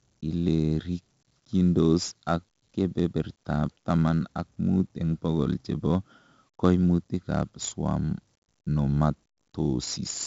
ilerikyindos ak keberbertab taman ak mut en bokol chebo koimutikab schwannomatosis.